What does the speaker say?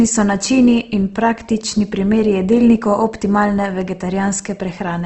so načini in praktični primeri jedilnikov optimalne vegetarijanske prehrane?